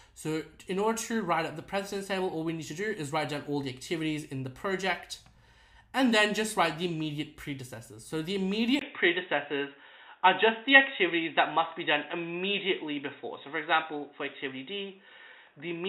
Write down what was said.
So in order to write up the precedence table, all we need to do is write down all the activities in the project and then just write the immediate predecessors. So the immediate predecessors are just the activities that must be done immediately before. So for example, for activity D, the